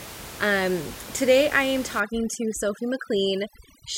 Um, today, I am talking to Sophie McLean.